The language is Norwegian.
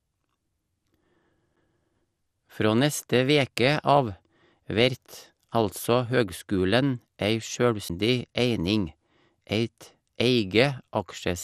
Frå neste veke av vert altså høgskulen ei sjølvstendig eining , eit eige